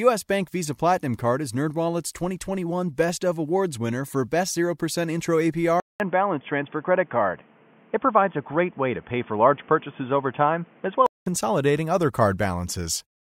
U.S. Bank Visa Platinum Card is NerdWallet's 2021 Best of Awards winner for Best 0% Intro APR and Balance Transfer Credit Card. It provides a great way to pay for large purchases over time, as well as consolidating other card balances.